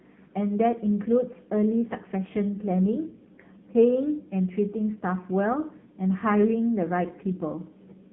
and that includes early succession planning paying and treating staff well and hiring the right people